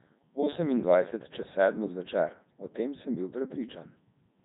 Osemindvajset čez sedmo zvečer, o tem sem bil prepričan.